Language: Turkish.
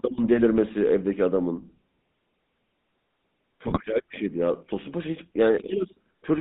Adamın delirmesi evdeki adamın. Çok acayip bir şeydi ya. Tosun Paşa hiç yani en az